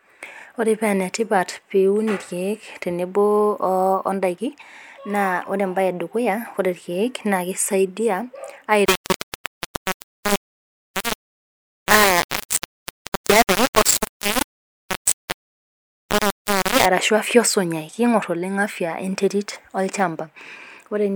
Ore paa enetipat pee iun ilkeek tenebo oo indaiki, naa ore entoki e dukuya naa ore ilkeek naa keisaidia airegulate entoki naji moisture, yani aisaidia enkijape osunyai metaa sidai arashu afya osunyai, keing'or oshi oleng' afya olchamba. Ore ene